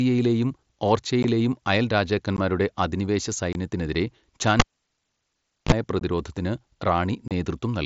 ദാതിയയിലെയും ഓർച്ചയിലെയും അയൽരാജാക്കന്മാരുടെ അധിനിവേശ സൈന്യത്തിനെതിരെ ഝാൻസിയുടെ, പ്രതിരോധത്തിന് റാണി നേതൃത്വം